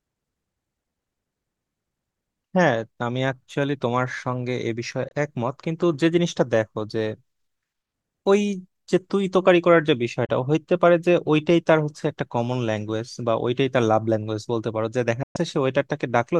হ্যাঁ আমি অ্যাকচুয়ালি তোমার সঙ্গে এ বিষয়ে একমত কিন্তু যে জিনিসটা দেখো যে ওই যে তুই তোকারি করার যে বিষয়টা হইতে পারে যে ওইটাই তার হচ্ছে একটা কমন ল্যাঙ্গুয়েজ বা ওইটাই তার লাভ ল্যাঙ্গুয়েজ বলতে পারো যে দেখা যাচ্ছে সে ওয়েটারটাকে ডাকলো